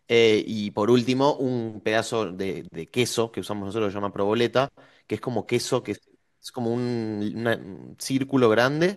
Eh, y por último, un pedazo de, de queso que usamos nosotros, que se llama proboleta, que es como queso, que es, es como un, una- un círculo grande